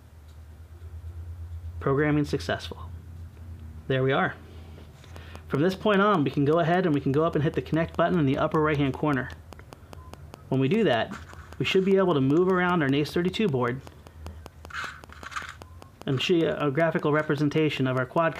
Programming successful. There we are. From this point on, we can go ahead and we can go up and hit the connect button in the upper right hand corner. When we do that, we should be able to move around our Naze 32 board and see a graphical representation of our quadcopter